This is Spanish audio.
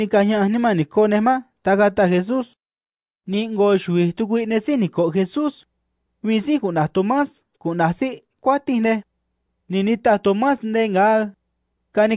kanya ni manikone ma tagata Jesús. Ningo shuistu guinesi ni ko Jesús. Misi kuna Tomás, kuna si kuatine. Ninita Tomás nenga kaniki